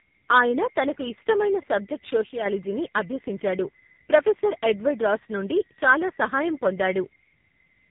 ఆయన తనకు ఇష్టమైన సబ్జెక్ట్ సోషియాలజీని అభ్యసించాడు, ప్రొఫెసర్ ఎడ్వర్డ్ రాస్ నుండి చాలా సహాయం పొందాడు.